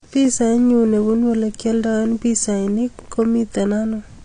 Pisainyu nebunu olegioldoen pisainik komito ano